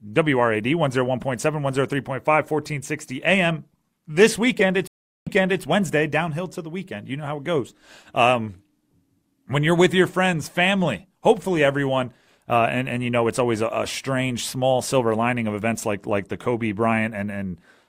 WRAD 101.7, 103.5, 1460 AM. This weekend, it's Wednesday, downhill to the weekend. You know how it goes. Um, when you're with your friends, family, hopefully everyone, uh, and and you know it's always a, a, strange small silver lining of events like like the Kobe Bryant and and